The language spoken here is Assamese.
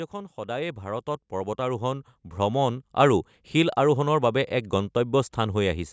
ৰাজ্যখন সদায়ে ভাৰতত পৰ্বতাৰোহণ, ভ্ৰমণ আৰু শিল আৰোহণৰ বাবে এক গন্তব্য স্থান হৈ আহিছে।